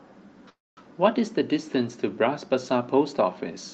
what is the distance to Bras Basah Post Office